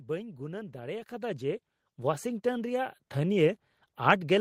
ᱵᱟᱹᱧ ᱜᱩᱱᱟᱹᱱ ᱫᱟᱲᱮ ᱟᱠᱟᱫᱟ ᱡᱮ ᱳᱣᱟᱥᱤᱝᱴᱚᱱ ᱨᱮᱭᱟᱜ ᱛᱷᱟᱹᱱᱤᱭᱚ ᱟᱨᱴ